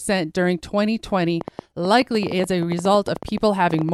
during 2020, likely as a result of people having more